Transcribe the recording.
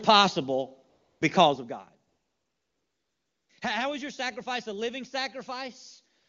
possible because of God. How is your sacrifice a living sacrifice?